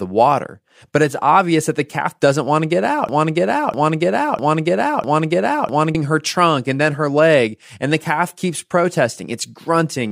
the water. But it's obvious that the calf doesn't want to get out. using her trunk and then her leg, and the calf keeps protesting. It's grunting,